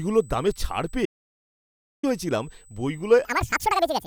বইগুলোর দামে ছাড় পেয়ে হয়েছিলাম! বইগুলোয় আমার সাতশো টাকা বেঁচে গেছে।